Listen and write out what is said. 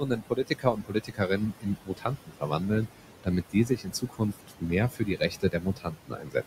Politiker und Politikerinnen in Mutanten verwandeln, damit die sich in Zukunft mehr für die Rechte der Mutanten einsetzen.